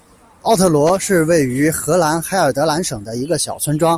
奥特罗是位于荷兰海尔德兰省的一个小村庄